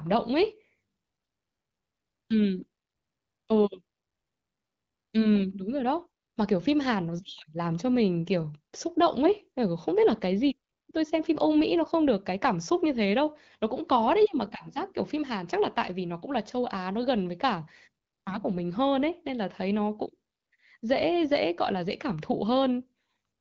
động ấy ừ ừ Ừ, đúng rồi đó. Mà kiểu phim Hàn nó giỏi làm cho mình kiểu xúc động ấy. Kiểu không biết là cái gì. Tôi xem phim Âu Mỹ nó không được cái cảm xúc như thế đâu. Nó cũng có đấy nhưng mà cảm giác kiểu phim Hàn chắc là tại vì nó cũng là châu Á nó gần với cả Á của mình hơn ấy nên là thấy nó cũng dễ dễ gọi là dễ cảm thụ hơn.